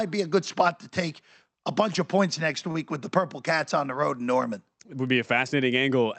might be a good spot to take a bunch of points next week with the Purple Cats on the road in Norman would be a fascinating angle